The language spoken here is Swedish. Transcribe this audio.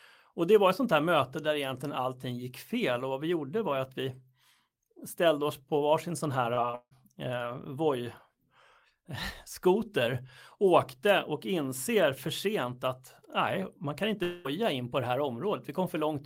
Och det var ett sånt här möte där egentligen allting gick fel och vad vi gjorde var att vi ställde oss på varsin sån här eh, voj skoter åkte och inser för sent att nej, man kan inte voja in på det här området. Vi kom för långt